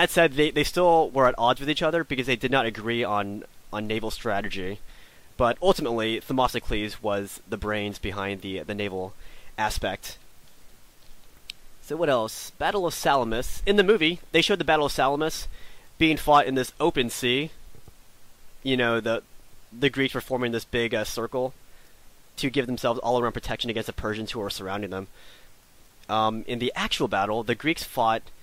That said, they, they still were at odds with each other because they did not agree on, on naval strategy. But ultimately, Themistocles was the brains behind the the naval aspect. So what else? Battle of Salamis. In the movie, they showed the Battle of Salamis being fought in this open sea. You know, the the Greeks were forming this big uh, circle to give themselves all around protection against the Persians who were surrounding them. Um, in the actual battle, the Greeks fought